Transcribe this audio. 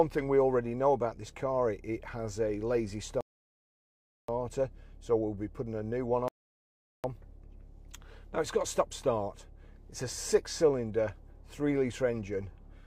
one thing we already know about this car, it, it, has a lazy starter, so we'll be putting a new one on. Now it's got stop start. It's a six-cylinder, three-litre engine.